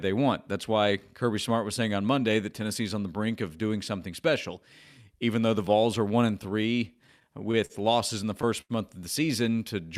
they want. That's why Kirby Smart was saying on Monday that Tennessee's on the brink of doing something special. Even though the Vols are one and three with losses in the first month of the season to